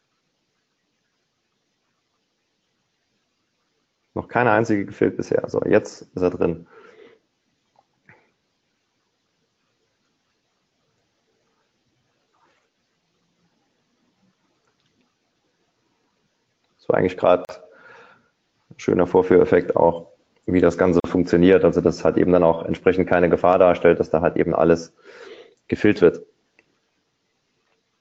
Noch keine einzige gefehlt bisher. So, jetzt ist er drin. Das war eigentlich gerade schöner Vorführeffekt auch, wie das Ganze funktioniert. Also das hat eben dann auch entsprechend keine Gefahr darstellt, dass da halt eben alles gefüllt wird.